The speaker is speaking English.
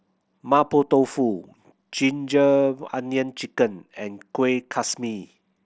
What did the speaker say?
Mapo Tofu ginger onion chicken and kuih kasmi